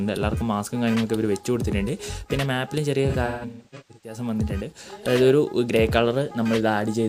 എല്ലാവർക്കും മാസ്കും കാര്യങ്ങളൊക്കെ ഇവർ വെച്ച് കൊടുത്തിട്ടുണ്ട് പിന്നെ മാപ്പിലും ചെറിയ കാര്യങ്ങളൊക്കെ വ്യത്യാസം വന്നിട്ടുണ്ട് അതായത് ഒരു ഗ്രേ കളർ നമ്മൾ ഇത് ആഡ് ചെയ്ത്